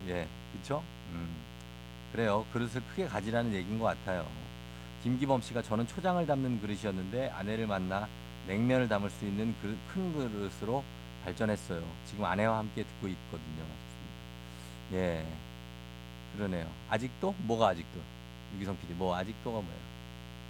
예. 그쵸? 음. 그래요. 그릇을 크게 가지라는 얘기인 것 같아요. 김기범 씨가 저는 초장을 담는 그릇이었는데 아내를 만나 냉면을 담을 수 있는 그릇, 큰 그릇으로 발전했어요. 지금 아내와 함께 듣고 있거든요. 하셨습니다. 예. 그러네요. 아직도? 뭐가 아직도? 유기성 PD, 뭐 아직도가 뭐예요?